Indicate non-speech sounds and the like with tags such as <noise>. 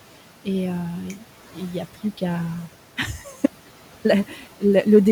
Et il y' n'y a plus qu'à <laughs> le,